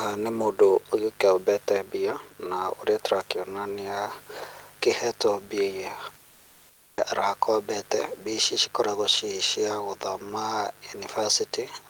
nĩ mũndũ ũgĩkombete mbia na ũrĩa tũrakĩona nĩ akĩhetwo mbia arakombete ici cikoragwo ciĩ cia gũthoma yunibacĩtĩ